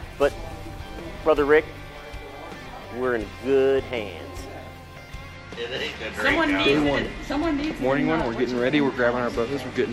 But, Brother Rick, we're in good hands. Someone needs, Day one. Someone needs Morning one, we're getting ready, we're grabbing our brothers, we're getting